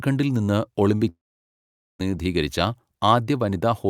ഝാർഖണ്ഡിൽ നിന്ന് ഒളിമ്പിക്സിൽ പ്രതിനിധീകരിച്ച ആദ്യ വനിതാ